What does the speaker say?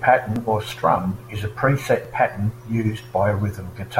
pattern or strum is a preset pattern used by a rhythm